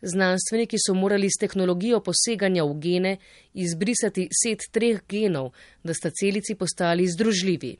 Znanstveniki so morali s tehnologijo poseganja v gene izbrisati set treh genov, da sta celici postali združljivi.